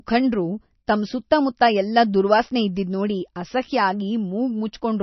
ಮುಖಂಡ್ರು ತಮ್ಮ್ ಸುತ್ತಮುತ್ತ ಎಲ್ಲ ದುರ್ವಾಸ್ನೆ ಇದ್ದಿದ್‌ ನೋಡಿ ಅಸಹ್ಯ ಆಗಿ ಮೂಗ್ ಮುಚ್ಚ್‌ಕೊಂಡ್ರು.